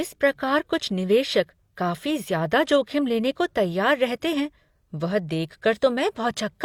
जिस प्रकार कुछ निवेशक काफी ज्यादा जोखिम लेने को तैयार रहते है, वह देख कर तो मैं भौचक्का